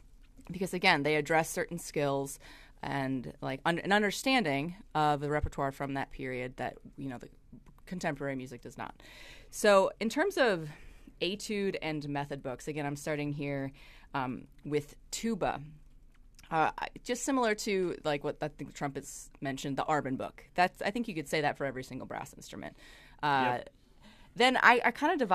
Because again, they address certain skills and like un- an understanding of the repertoire from that period that you know the contemporary music does not. So, in terms of etude and method books, again, I'm starting here um, with tuba. Uh, just similar to like what I think the trumpets mentioned, the Arban book. That's I think you could say that for every single brass instrument. Uh, yep. Then I, I kind of